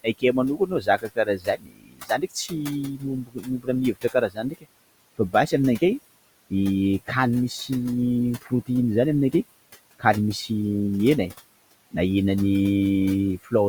Aminakahy manokana zaka karah zany, zah ndraiky tsy miombina aminy hevitra karaha zany ndraiky ai, fa basy aminakahy ii kaly misy proteiny zany aminakahy kaly misy hena ai, na henany filao